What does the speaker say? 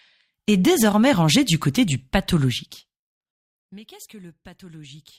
est désormais rangé du côté du pathologique. Mais qu'est-ce que le pathologique